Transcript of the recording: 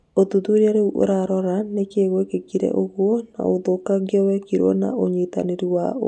ũthuthuria rĩu ũrarora nĩkĩĩ gwekĩka ũgũo, na ũthũkangia wĩkirwo na ũnyitwanĩri wa